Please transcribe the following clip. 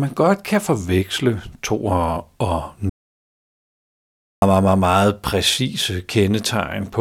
man godt kan forveksle to og meget, meget, meget, meget præcise kendetegn